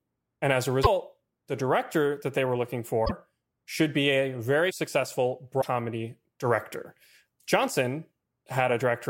And as a result, the director that they were looking for should be a very successful broad comedy director. Johnson had a director